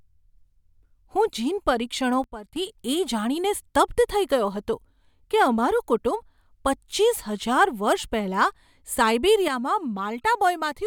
હું જીન પરીક્ષણો પરથી એ જાણીને સ્તબ્ધ થઈ ગયો હતો કે અમારું કુટુંબ પચ્ચીસ હજાર વર્ષ પહેલાં સાઈબિરીયામાં માલ્ટા બોયમાંથી